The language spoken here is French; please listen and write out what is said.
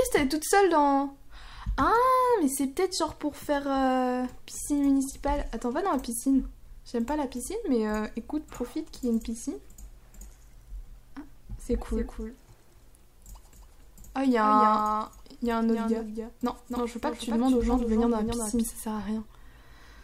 elle est toute seule dans. Ah, mais c'est peut-être genre pour faire euh, piscine municipale. Attends, va dans la piscine. J'aime pas la piscine, mais euh, écoute, profite qu'il y ait une piscine. Ah, c'est cool. Ah, il y, a un... autre gars. Non, non, je veux pas que tu demandes aux gens de venir dans la piscine, ça sert à rien.